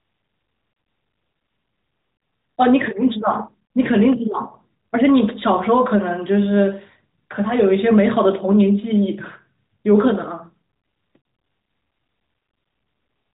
哦，你肯定知道，你肯定知道，而且你小时候可能就是和他有一些美好的童年记忆，有可能啊。